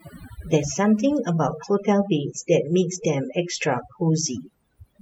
there's something about hotel beds that makes them extra cosy